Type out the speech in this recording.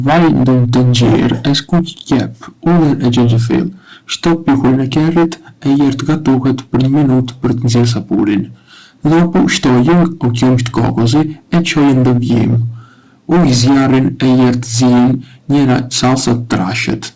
vaj ndë një tenxhere e skuq qepë, hudhër e xhenxhefil. Shto pluhurin e kerrit e lëre të gatuhet për një minutë për të nxjerrë sapúrn. dhopu, shto lëng o qumësht kokosi e çoje ndë vlim. Ul zjarrin e lëri të ziejndë njèra salca të trashet.